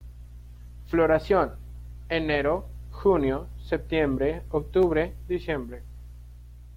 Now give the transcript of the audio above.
Floración ene.-jun., sep.-oct., dic.